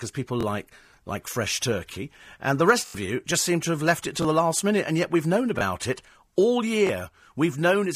because people like like fresh turkey. And the rest of you just seem to have left it to the last minute, and yet we've known about it all year. We've known it's